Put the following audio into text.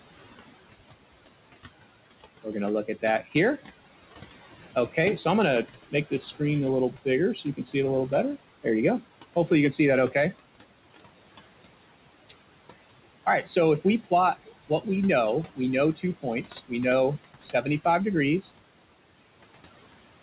We're going to look at that here. Okay, so I'm going to make this screen a little bigger so you can see it a little better. There you go. Hopefully you can see that okay. All right, so if we plot what we know, we know two points. We know 75 degrees.